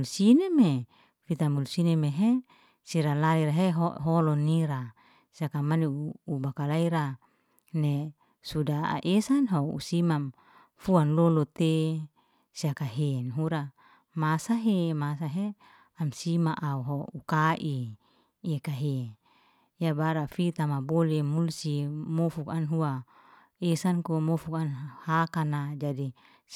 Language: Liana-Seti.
munsina me fita munsina mehe sera lai'rahe ho- holon nira, seka manu u bakalay ra, ne suda ai isanho husimam, fuam lolo te sekahe, in hura masahe masaahe am sima au hou u ka'i yakahe, ya bara fitama bole mulsey mufu anhua, esan kumofwan hakana dadi